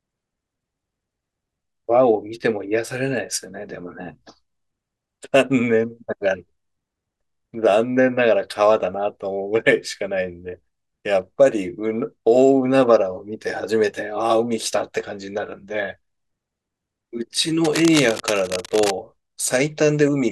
和を見ても癒されないですよね、でもね。残念ながら、残念ながら川だなと思うぐらいしかないんで。やっぱりうな、大海原を見て初めて、ああ、海来たって感じになるんで、うちのエリアからだと、最短で海